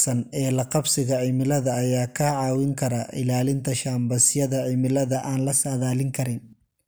ee la qabsiga cimilada ayaa kaa caawin kara ilaalinta shambasyada cimilada aan la saadaalin karin.